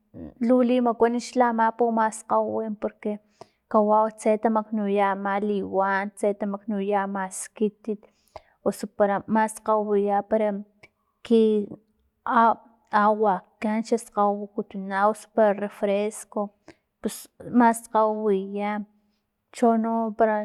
lu limakuan xla ama pumaskgawiwin porque kawau tse tamaknuya ama liwan tse tamaknuya ama skitit osu para maskgawawiya para ki a- agua, kan para xa skgawiwi wakutuna para refresco pus maskgawiwiya chono para